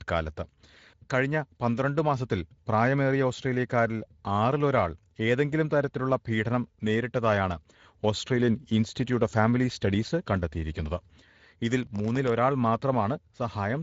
കാലത്ത് കഴിഞ്ഞ പന്ത്രണ്ട് മാസത്തിൽ പ്രായമേറിയ ഓസ്ട്രേലിയക്കാരിൽ ആറിലൊരാൾ ഏതെങ്കിലും തരത്തിലുള്ള പീഡനം നേരിട്ടതായാണ് Australian institute of family studies കണ്ടെത്തിയിരിക്കുന്നത് ഇതിൽ മൂന്നിൽ ഒരാൾ മാത്രമാണ് സഹായം